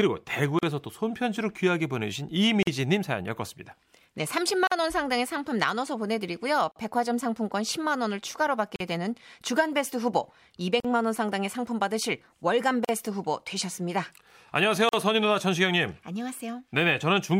그리고 대구에서 또 손편지로 귀하게 보내주신 이미지 님 사연 엮었습니다. 네, 30만 원 상당의 상품 나눠서 보내드리고요. 백화점 상품권 10만 원을 추가로 받게 되는 주간 베스트 후보, 200만 원 상당의 상품 받으실 월간 베스트 후보 되셨습니다. 안녕하세요, 선희 누나 전식경님 안녕하세요. 네네, 저는